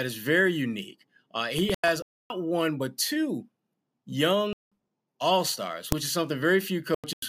is very unique. Uh, he not one but two young all stars, which is something very few coaches